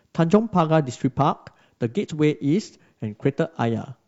Tanjong Pagar Distripark The Gateway East and Kreta Ayer